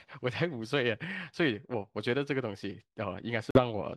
我才五岁耶，所以我我觉得这个东西呃，应该是让我